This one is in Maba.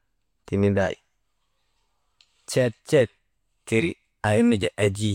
nindaa wi, cet cet tiri irnu jaa enjii